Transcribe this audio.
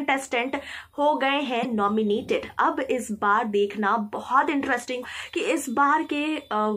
contestant हो गए हैं नॉमिनेटेड अब इस बार देखना बहुत इंटरेस्टिंग कि इस बार के